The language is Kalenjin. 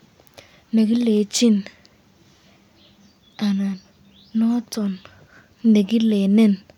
nekilenchin anan noton nekilelen